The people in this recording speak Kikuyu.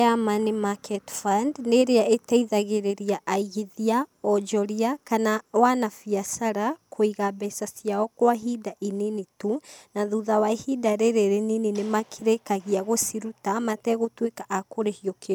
ya Money market fund, nĩ ĩrĩa ĩtaithagĩrĩria aigithia, onjoria, kana wanabiacara, kũiga mbeca ciao kwa ihinda inini tu, na thutha wa ihinda rĩrĩ rĩnini nĩmakĩrĩkagia gũciruta, mategũtuĩka akũrĩhio